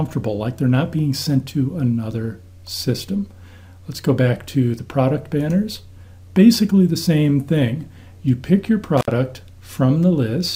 comfortable, like they're not being sent to another system. Let's go back to the product banners. Basically the same thing. You pick your product from the list,